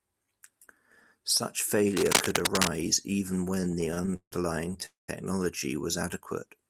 Such failure could arise even when the underlying technology was adequate.